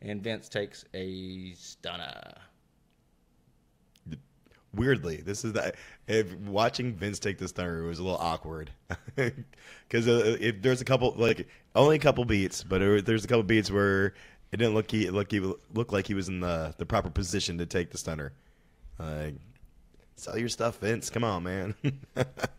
and Vince takes a stunner. Weirdly, this is that if watching Vince take the stunner was a little awkward because uh, if there's a couple like only a couple beats, but it, there's a couple beats where it didn't look he look he look like he was in the the proper position to take the stunner. Uh, Sell your stuff, Vince. Come on, man.